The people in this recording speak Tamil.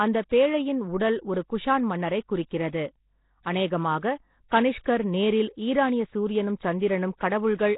அந்தப் பேழையின் உடல் ஒரு குஷான் மன்னரைக் குறிக்கிறது, அநேகமாக கனிஷ்கர் நேரில், ஈரானிய சூரியனும் சந்திரனும் கடவுள்கள்